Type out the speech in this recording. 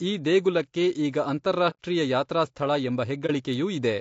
ಈ ದೇಗುಲಕ್ಕೆ ಈಗ ಅಂತಾರಾಷ್ಟ್ರೀಯ ಯಾತ್ರಾಸ್ಥಳ ಎಂಬ ಹೆಗ್ಗಳಿಕೆಯೂ ಇದೆ.